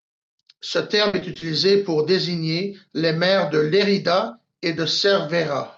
Ce terme est utilisé pour désigner les maires de Lérida et de Cervera.